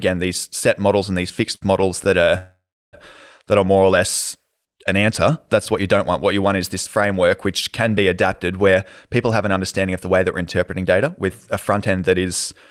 again these set models and these fixed models that are that are more or less an answer. That's what you don't want. What you want is this framework, which can be adapted where people have an understanding of the way that we're interpreting data with a front end that is